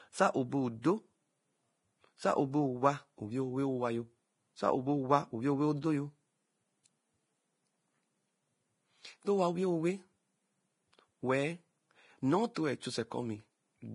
sɛ a-o bɛ odo, sɛ a-o bɛ owa, owi-i owɛ owa yo, sɛ a-o bɛ owa, owi-i owɛ odo yyo. Ntowa wi-i owɛ wɛ-eh, nnɔɔ toɛ chusɛ kɔmɛ